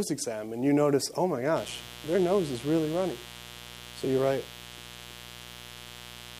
exam and you notice, oh my gosh, their nose is really runny. So you write